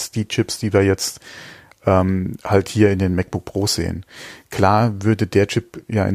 die Chips, die wir jetzt ähm, halt hier in den MacBook Pro sehen. Klar würde der Chip ja in